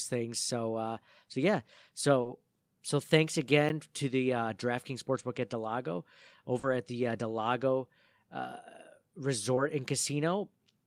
things. So uh, so yeah, so so thanks again to the uh, DraftKings Sportsbook at del Lago, over at the del Lago resort and casino